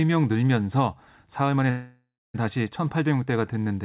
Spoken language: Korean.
늘면서 사흘 만에 다시 1,800명대가 됐는데요.